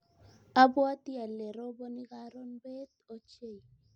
abwatii ale roboni karon beet ochei